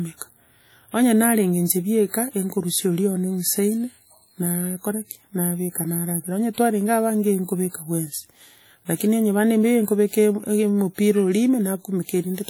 Onya narenge nche bieka e nkorusia oria one ong'isaine, nakora ki, nabeka naragera. Onya twarenge abange, nkobeka bwensi. Lakini nonya abande mbaiyo, nkobeka eke- omopira oria ime nakumeka erinde